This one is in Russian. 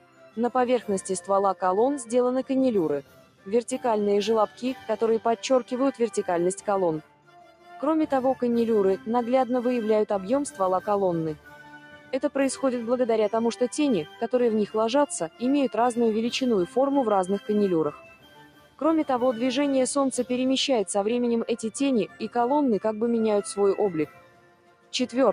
На поверхности ствола колонн сделаны канилюры, вертикальные желобки, которые подчеркивают вертикальность колонн. Кроме того, канилюры наглядно выявляют объем ствола колонны. Это происходит благодаря тому, что тени, которые в них ложатся, имеют разную величину и форму в разных канилюрах. Кроме того, движение Солнца перемещает со временем эти тени, и колонны как бы меняют свой облик. Четвертое.